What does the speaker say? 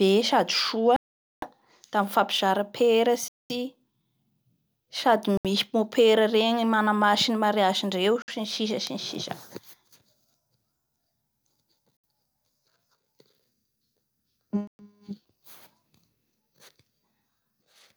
lamozika amindreo agny.